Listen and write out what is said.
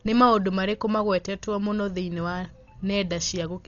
Nĩ maũndũ marĩkũ magwetetwo mũno thĩinĩ wa nenda cia